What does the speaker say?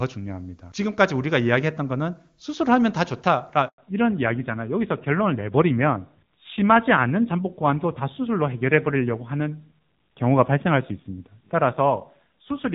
중요합니다. 지금까지 우리가 이야기했던 거는 수술을 하면 다 좋다 라 이런 이야기잖아요. 여기서 결론을 내버리면 심하지 않은 잠복 고환도다 수술로 해결해 버리려고 하는 경우가 발생할 수 있습니다. 따라서 수술이